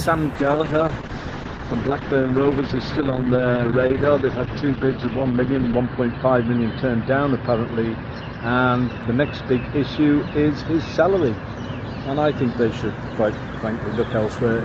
Sam Gallagher from Blackburn Rovers is still on their radar, they've had two bids of 1 million, 1.5 million turned down apparently and the next big issue is his salary. And I think they should, quite frankly, look elsewhere